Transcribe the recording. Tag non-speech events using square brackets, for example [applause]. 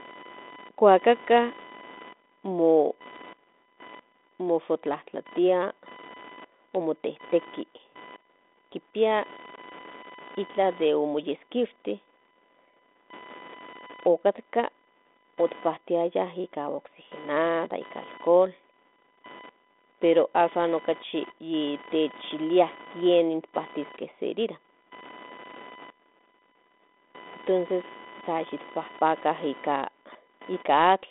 [noise] kuak aka motlatia o motekteki kipia iklan de omoyeskishti otkatka otppajtiaya nika agua oxigenada nika alcohol pero ashan yietechilia kienme pajtiske tonces sa yitpajpaka nika